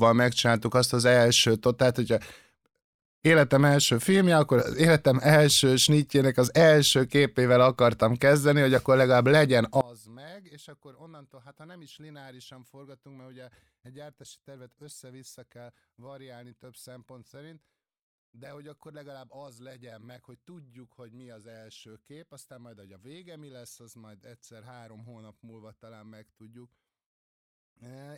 megcsináltuk azt az elsőt, tehát hogyha életem első filmje, akkor az életem első snitjének az első képével akartam kezdeni, hogy akkor legalább legyen az meg, és akkor onnantól, hát ha nem is lineárisan forgatunk, mert ugye egy gyártási tervet össze-vissza kell variálni több szempont szerint, de hogy akkor legalább az legyen meg, hogy tudjuk, hogy mi az első kép, aztán majd, hogy a vége mi lesz, az majd egyszer három hónap múlva talán megtudjuk. E,